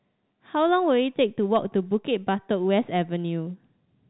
how long will it take to walk to Bukit Batok West Avenue